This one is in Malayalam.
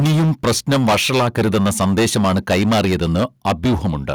ഇനിയും പ്രശ്നം വഷളാക്കരുതെന്ന സന്ദേശമാണ് കൈമാറിയതെന്ന് അഭ്യൂഹമുണ്ട്